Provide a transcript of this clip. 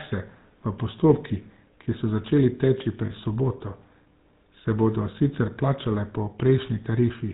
Takse v postopkih, ki so začeli teči pred soboto, se bodo sicer plačale po prejšnji tarifi.